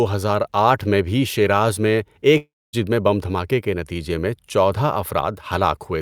ہزار آٹھ میں بھی شیراز میں ایک مسجد میں بم دھماکے کے نتیجے میں چودہ افراد ہلاک ہوئے